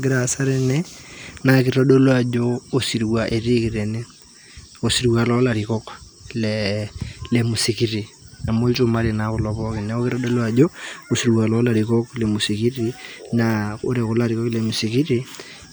nagira aasa tene, na kitodolu ajo osirua etiiki tene, osirua lolarikok le musikiti amu ilchumari na kulo pooki, niaku kitodolu ajo osirua lo larikok le musikiti, naa ore kulo arikok le musikiti